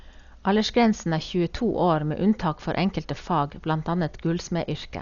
Aldersgrensen er 22 år, med unntak for enkelte fag, blant annet gullsmedyrket.